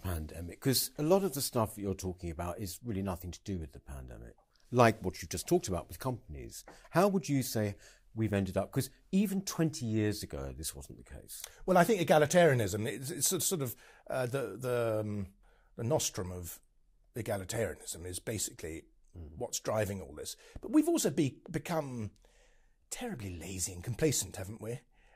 pandemic, because a lot of the stuff that you're talking about is really nothing to do with the pandemic, like what you have just talked about with companies. How would you say, we've ended up because even 20 years ago this wasn't the case well i think egalitarianism it's, it's sort of uh, the the, um, the nostrum of egalitarianism is basically mm. what's driving all this but we've also be, become terribly lazy and complacent haven't we